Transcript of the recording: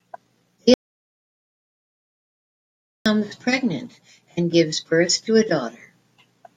The becomes pregnant and gives birth to a daughter.